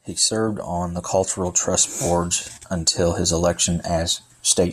He served on the Cultural Trust's board until his election as State